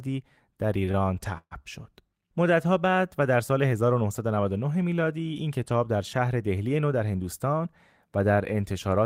در ایران تب شد مدتها بعد و در سال 1999 میلادی این کتاب در شهر دهلی نو در هندوستان و در انتشارات